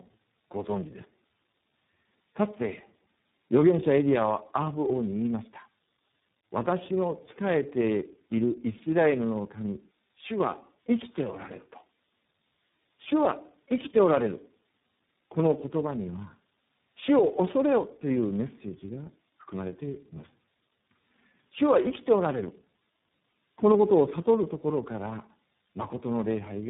ご存知ですかつて預言者エリアはアーブ王に言いました私の仕えているイスラエルの神主は生きておられると主は生きておられるこの言葉には主を恐れよというメッセージが含まれています。主は生きておられる。このことを悟るところから誠の礼拝